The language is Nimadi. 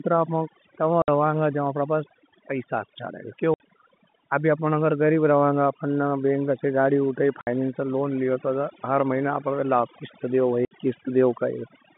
अपना तवा रवाँग जब आपना पाईसाथ चाड़ेगा। अभी अपना गरीब रवाँग, अपना बेंक से गाड़ी उठाए, फाइनेंशल लोन लिया थादा, हर मेना आपना लाब किस्त देव है, किस्त देव काईगा।